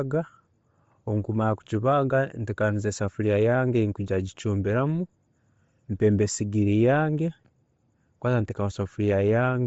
obunkumara kugibaaga nteekaniza esafuriya yange yokugicumbiramu, mpemba esigiri yange, nkwaata nteekaho esafuriya yange,